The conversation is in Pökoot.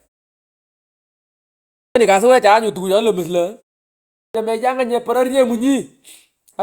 Nganyoni kasuwecha aah nyu tukuchoni lapagh lo meyanga nyine pororyengunyi